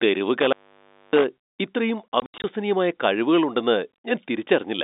തെരുവ് ഇത്രയും അവിശ്വസനീയമായ കഴിവുകൾ ഉണ്ടെന്ന് ഞാൻ തിരിച്ചറിഞ്ഞില്ല.